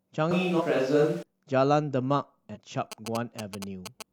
Changi North Crescent Jalan Demak and Chiap Guan Avenue